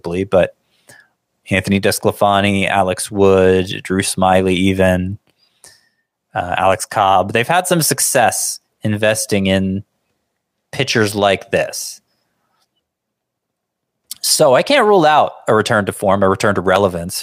but Anthony DeSclafani, Alex Wood, Drew Smyly, even uh, Alex Cobb. They've had some success investing in pitchers like this. So I can't rule out a return to form, a return to relevance